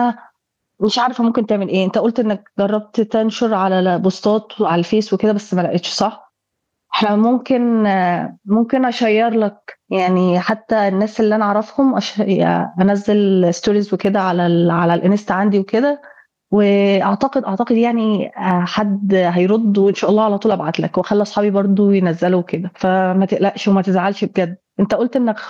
مش عارفه ممكن تعمل ايه انت قلت انك جربت تنشر على بوستات على الفيس وكده بس ما لقيتش صح احنا ممكن آه ممكن اشير لك يعني حتى الناس اللي انا اعرفهم أش... انزل ستوريز وكده على ال... على الانستا عندي وكده واعتقد اعتقد يعني آه، حد هيرد وان شاء الله على طول ابعت لك واخلي اصحابي برضو ينزلوا كده فما تقلقش وما تزعلش بجد انت قلت انك خ-